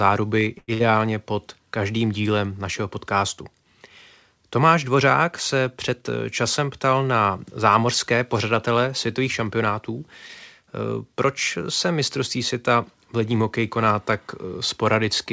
Záruby, ideálně pod každým dílem našeho podcastu. Tomáš Dvořák se před časem ptal na zámořské pořadatele světových šampionátů. Proč se mistrovství světa v ledním hokeji koná tak sporadicky